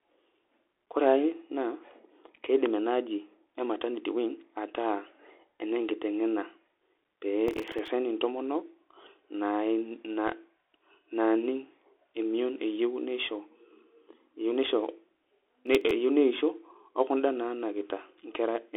Kore ai naa, keidim enaaji e maternity wing ,ataa ene nkiteng'ena pee errerren intomonok, naaning' emion eyieu nisho, eyieu neisho, okuda nanakita inkera